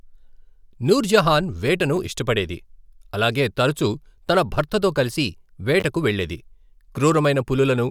నూర్జహాన్ వేటను ఇష్టపడేది, అలాగే తరచూ తన భర్తతో కలిసి వేటకు వెళ్ళేది, క్రూరమైన పులులను